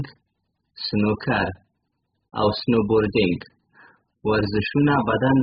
سنوکر، او سنو‌بورډینګ. ورزشونه بدن